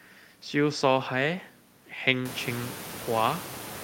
Siew Shaw Her Heng Cheng Hwa